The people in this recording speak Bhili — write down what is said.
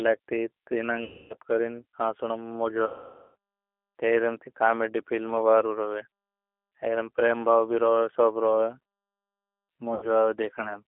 डाइलाक थी तेनां करें आनसुन मुझावे थी कामेडी। फिलम वारु रहे प्रेम भाव भी रहा है सब रहा है देखने हैं।